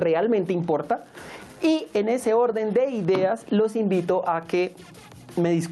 realmente importa. Y en ese orden de ideas, los invito a que me